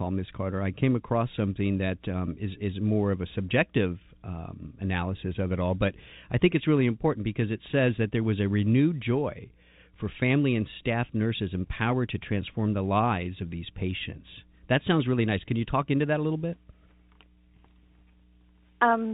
Ms. Carter, I came across something that um, is is more of a subjective um, analysis of it all, but I think it's really important because it says that there was a renewed joy for family and staff nurses empowered to transform the lives of these patients. That sounds really nice. Can you talk into that a little bit? Um,